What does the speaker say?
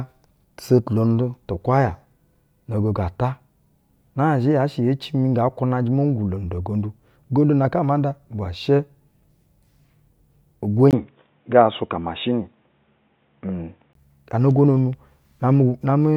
tusotulonu tu ukwaya no ogogo ata, nazhɛ yaa shɛ yee cimi nga kwunanjɛ mo gwulo nu-da-ugondu. Ugonyi gə əə suka umashini um, gana go nonu namɛ, namɛ,